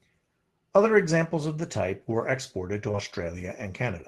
Other examples of the type were exported to Australia and Canada.